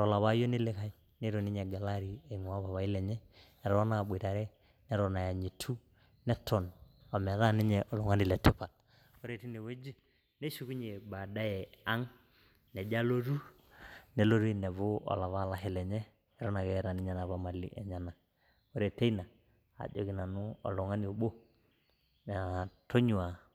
olapa ayioni likae nitu ninye egelari aing'ua papai lenye, etotona aboitare, neton ayanyitu neton ometaa ninye oltung'ani letipat. Ore tine wueji neshukunye baadaye ang' nejo alotu, nelotu ainepu olapa alashe lenye eton ake eeta napa malin enyenak. Ore teina ajoki nanu oltung'ani obo tonyua